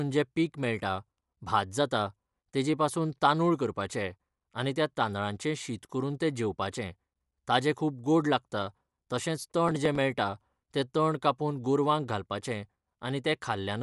जे पीक मेळटा भात जाता तेजे पासून तांदूळ करपाचे आनी त्या तांदळांचे शीत करून तें जेवपाचे ताजे खूब गोड लागता तशेंच तण जे मेळटा तें तण कापून गोरवांक घालपाचें आनी तें खाल्ल्या